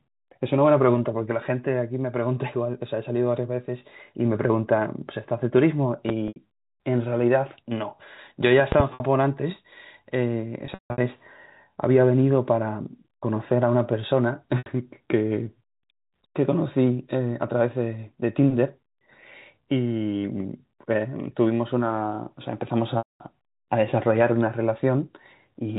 es una buena pregunta, porque la gente aquí me pregunta igual, o sea, he salido varias veces y me pregunta ¿se está hace turismo? Y en realidad, no. Yo ya estaba en Japón antes, eh, o sea, esta vez había venido para conocer a una persona que que conocí eh, a través de, de Tinder y pues, tuvimos una, o sea, empezamos a, a desarrollar una relación y